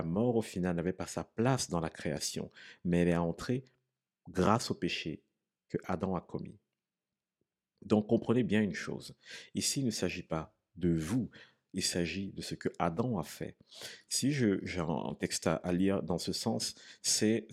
mort au final n'avait pas sa place dans la création, mais elle est entrée grâce au péché que Adam a commis. Donc comprenez bien une chose. Ici, il ne s'agit pas de vous, il s'agit de ce que Adam a fait. Si j'ai un texte à, lire dans ce sens, c'est